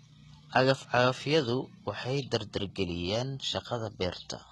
Cagaf-cagafyadu waxay dardargeliyaan shaqada beerta.